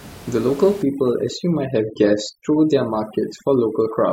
the local people as you might have guessed throw their markets for local crafts